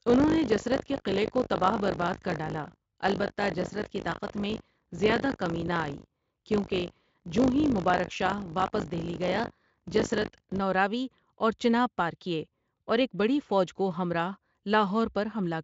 انہوں نے جسرت کے قلعے کو تباہ برباد کر ڈالا البتہ جسرت کی طاقت میں زیادہ کمی نہ آئی، کیونکہ جونہی مبارک شاہ واپس دہلی گیا جسرت نو راوی اور چناب پار کئیے اور ایک بڑی فوج کو ہمراہ لاہور پر حملہ